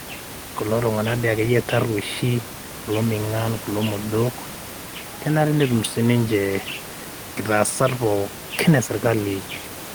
, kulo tunganak dii akeyie taruoshi , kulo mingan , kulo modook kenare netum sininche kitaasat pookin e sirkali